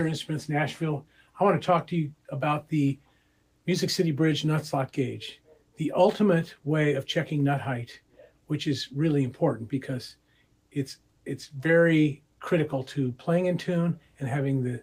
Instruments Nashville. I want to talk to you about the Music City Bridge nut slot gauge, the ultimate way of checking nut height, which is really important because it's it's very critical to playing in tune and having the